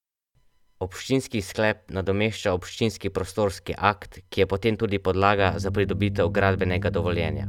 Občinski sklep nadomešča občinski prostorski akt, ki je potem tudi podlaga za pridobitev gradbenega dovoljenja.